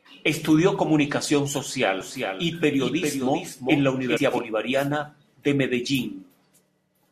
Estudió Comunicación Social y Periodismo en la Universidad Bolivariana de Medellín.